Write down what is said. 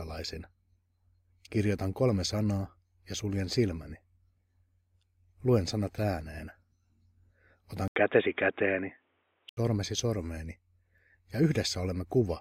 ylösalaisin, kirjoitan kolme sanaa ja suljen silmäni. Luen sanat ääneen. Otan kätesi käteeni, sormesi sormeeni, ja yhdessä olemme kuva,